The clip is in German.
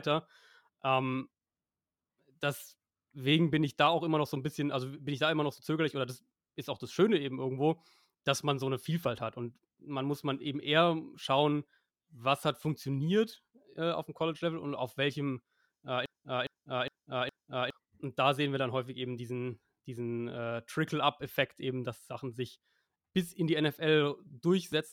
weiter. Ähm, deswegen bin ich da auch immer noch so ein bisschen, also bin ich da immer noch so zögerlich oder das ist auch das Schöne eben irgendwo, dass man so eine Vielfalt hat und man muss man eben eher schauen, was hat funktioniert äh, auf dem College-Level und auf welchem, äh, Und da sehen wir dann häufig eben diesen, diesen äh, Trickle-Up-Effekt eben, dass Sachen sich bis in die NFL durchsetzen